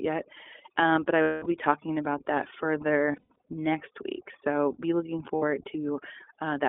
yet, um, but I will be talking about that further next week. So be looking forward to uh, that